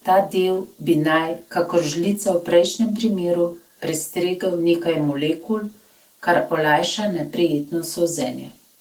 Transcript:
Ta del bi naj, kakor žlica v prejšnjem primeru, prestregel nekaj molekul, kar olajša neprijetno solzenje.